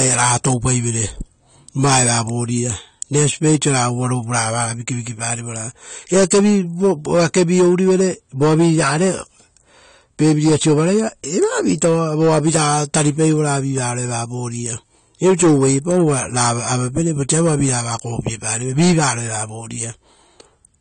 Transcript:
ruvaraia toupaivere, vaeva voria. Reasipai oisora uvaroi raga vara vikiviki pari vora. Eakevi ourive, voaviri ragare family, evoa viita uva taripaivora vivaro eva vori a, viapau oiso uvai epa ravoa avapere vosa evoa viraga taripai vora, vivaro eva vorii a,